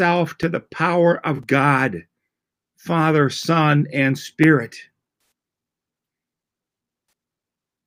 to the power of God, Father, Son, and Spirit.